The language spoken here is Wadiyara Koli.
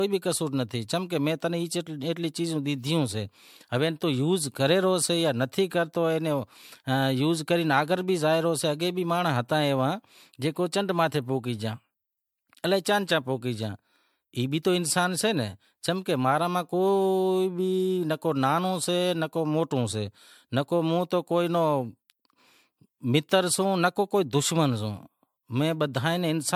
بھی قصور نتھی چمکہ موں تیں نوں ایتلوں چیزوں ڈیدہیوں سیں، ہوے تو یوز کرے رہیو سے یا نتھی کرتو یوز کرے آگر بھی زائے رہیو سے اگے بھی ایوا مانڑو ہتا جیکو چنڈ ماتھے پوجی گیا الائے چیاں چیاں پوجی گیا، اتو انسان سے چمکہ ماں را میں نکو کو ننہو سے نکو موٹو سے نکو موں تو کوئی نوں منتر سوں نکو کوئی دشمن سوں، میں بدہا ئی نیں انسان